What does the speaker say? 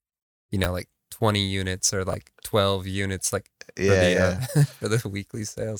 you know like 20 units or like 12 units like yeah, for, the, uh, yeah. Uh, for the weekly sales